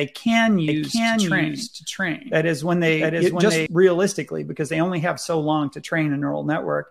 can use to train. That is when they just realistically, because they only have so long to train a neural network,